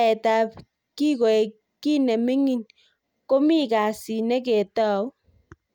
yaet ab kii koek ki nemingingn komi kasit neketou.